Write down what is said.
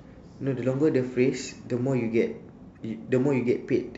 no the longer the phrase the more you get y~ the more you get paid